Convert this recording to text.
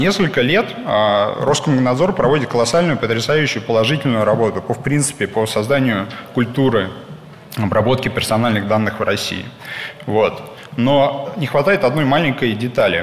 несколько лет Роскомнадзор проводит колоссальную, потрясающую, положительную работу по, в принципе, по созданию культуры обработки персональных данных в России. Вот но не хватает одной маленькой детали.